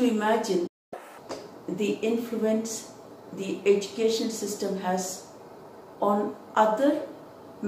imagine the influence the education system has on other